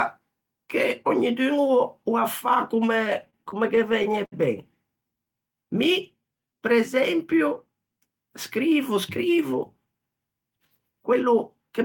che ognidun o â fa comme, comme ghe vëgne ben. Mi presempio scrivo, scrivo quello che